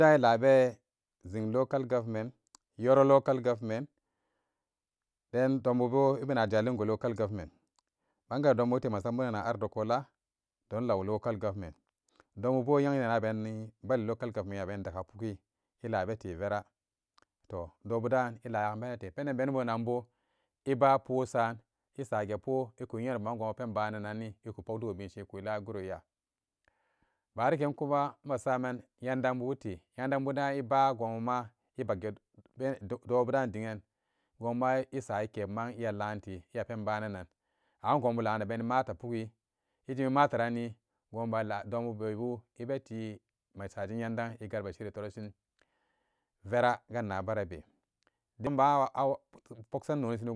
dan ilabe zing local government, yorro local government den donbubo ebena jalingo local government anga donbute masambunana ardo kola don lau local government don bubo e nyeng yena nabeni bali local government abeni dakka pugi elabete veratoh dobudan elayembete penden beni bunanbo eba posan esagepo eku yeno buman gonbu epopbananni eku pokdogo binshin eku laaguro nya baara ken kuma masaman yandang bute yandang bu daan. Eba gonbuma ebak ge do-dobudan digan gonbuma esa eke buman laante eya pen pbananan angonbulana beni mata pugi ejimi mataranni gonbu balaa donbu bebo ebete mai sajen yangdang e garbashede turishin vera ganna barabe dimba a-awo poksan nonishini